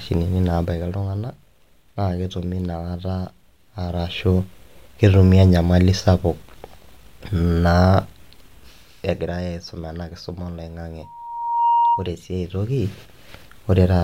imashinini naabaiki iltung'anak naa ketumi naataa arashu ketumi enyamali sapuk naa egirae aisum ena kisuma oloing'ang'e oree sii aitoki oree taata